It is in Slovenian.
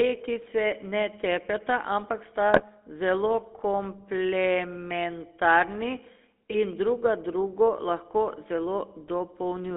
ki se ne tepeta, ampak sta zelo komplementarni in druga drugo lahko zelo dopolnjujeta.